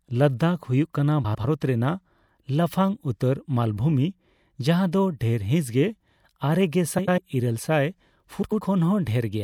ᱞᱟᱫᱟᱠᱷ ᱦᱩᱭᱩᱜ ᱠᱟᱱᱟ ᱵᱷᱟᱨᱚᱛ ᱨᱮᱱᱟᱜ ᱞᱟᱯᱷᱟᱝ ᱩᱛᱟᱹᱨ ᱢᱟᱞᱵᱷᱩᱢᱤ, ᱡᱟᱦᱟᱸ ᱫᱚ ᱰᱷᱮᱨ ᱦᱤᱸᱥᱜᱮ ᱟᱨᱮᱜᱮᱥᱟᱭ ᱤᱨᱟᱹᱞ ᱥᱟᱭ ᱯᱷᱩᱴ ᱠᱷᱚᱱᱦᱚᱸ ᱰᱷᱮᱨ